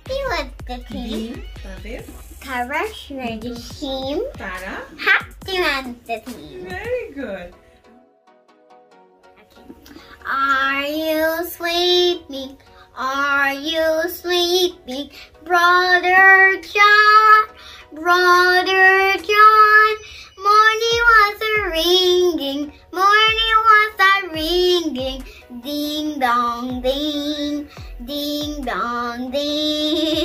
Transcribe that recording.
with the team. That is. Karash was the team. Tara. Hapti the team. Very good. Are you sleeping? Are you sleeping, brother John? Brother John, morning was a ringing, morning was a ringing, ding dong ding. Ding dong, ding.